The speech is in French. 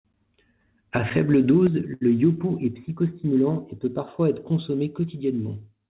À faibles doses, le yopo est psychostimulant et peut parfois être consommé quotidiennement.